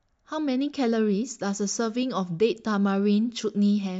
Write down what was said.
How Many Calories Does A Serving of Date Tamarind Chutney Have